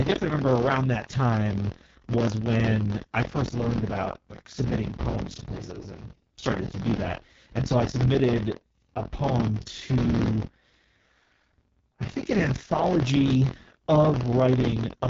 definitely remember around that time was when I first learned about like submitting poems to places and started to do that. And so I submitted a poem to I think, an anthology of writing